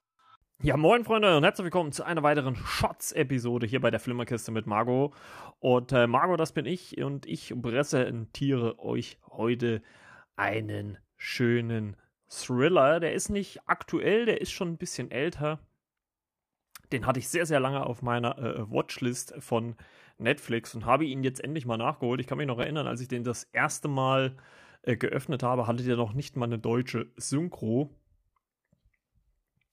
Ja, moin Freunde und herzlich willkommen zu einer weiteren Shots-Episode hier bei der Flimmerkiste mit Margot. Und äh, Margot, das bin ich und ich präsentiere euch heute einen schönen Thriller. Der ist nicht aktuell, der ist schon ein bisschen älter. Den hatte ich sehr, sehr lange auf meiner äh, Watchlist von Netflix und habe ihn jetzt endlich mal nachgeholt. Ich kann mich noch erinnern, als ich den das erste Mal äh, geöffnet habe, hatte der noch nicht mal eine deutsche Synchro